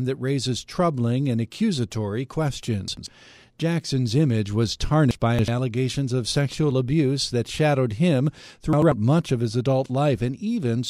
that raises troubling and accusatory questions. Jackson's image was tarnished by allegations of sexual abuse that shadowed him throughout much of his adult life and even